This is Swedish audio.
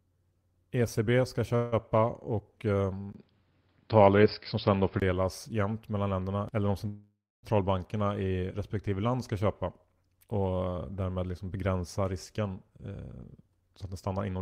ECB ska köpa och ehm, ta all risk som sen då fördelas jämnt mellan länderna. Eller om centralbankerna i respektive land ska köpa. Och därmed liksom begränsa risken eh, så att den stannar inom